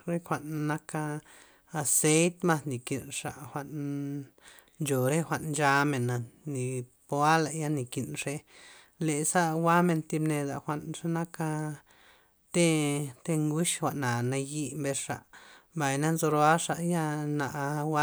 re jwa'n naka azeit mas nly kinxa, jwa'n ncho re jwa'n nchamena nia po'aley nakinxey leza jwa'men thib neda jwa'n xe naka te- te' nguch jwa'na nayi' mbesxa mbay, na nzo roaxa ya'na